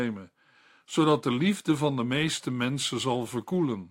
toenemen, zodat de liefde van de meeste mensen zal verkoelen.